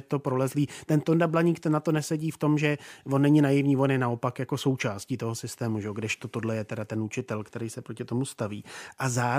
to prolezlý. Ten Tonda Blaník ten na to nesedí v tom, že on není naivní, on je naopak jako součástí toho systému, že jo, kdežto tohle je teda ten učitel, který se proti tomu staví. A